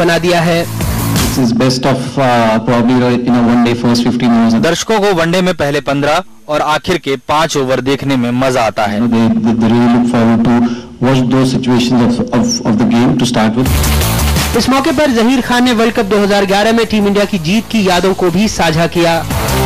बना दिया है uh, uh, दर्शकों को वनडे में पहले पंद्रह और आखिर के पांच ओवर देखने में मजा आता है you they, they, they really इस मौके पर जहीर खान ने वर्ल्ड कप 2011 में टीम इंडिया की जीत की यादों को भी साझा किया